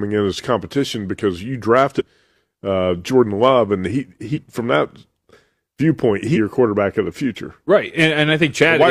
in as competition because you drafted uh, Jordan Love and he he from that viewpoint he your quarterback of the future. Right, and, and I think Chad. Why